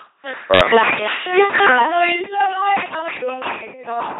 you sure or not you sure or not what if someone you don't like you know